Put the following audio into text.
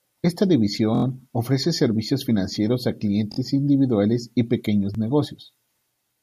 Esta división ofrece servicios financieros a clientes individuales y pequeños negocios.